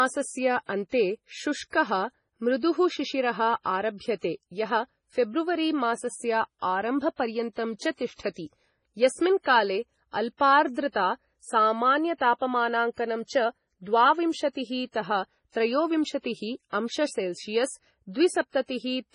नवम्बरमासस्य अन्ते शुष्कः, मृदुः शिशिरः आरभ्यते, यः फेब्रुवरीमासस्य आरम्भपर्यन्तं च तिष्ठति यस्मिन् काले अल्पार्द्रता, सामान्यतापमानाङ्कनं च द्वाविंशतिः तः त्रयोविंशतिः अंशसेल्सियस् द्विसप्ततिः